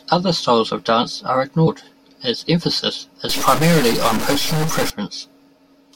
other styles of dance are ignored as emphasis is primarily on personal preference.